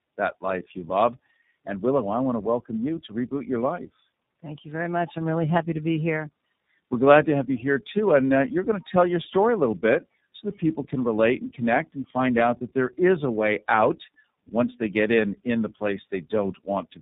that life you love. And Willow, I want to welcome you to Reboot Your Life. Thank you very much. I'm really happy to be here. We're glad to have you here too. And uh, you're going to tell your story a little bit so that people can relate and connect and find out that there is a way out once they get in in the place they don't want to